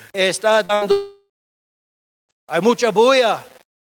está dando hay mucha bulla,